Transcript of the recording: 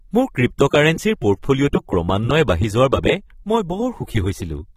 মোৰ ক্ৰিপ্ট'কাৰেঞ্চীৰ পোৰ্টফলিঅ’টো ক্ৰমান্বয়ে বাঢ়ি যোৱাৰ বাবে মই বৰ সুখী হৈছিলোঁ।